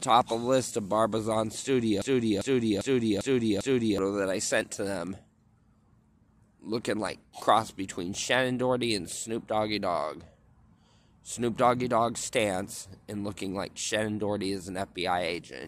top of the list of Barbizon Studios photo that I sent to them, looking like cross between Shannen Doherty and Snoop Doggy Dogg. Snoop Doggy Dogg stance and looking like Shannen Doherty is an FBI agent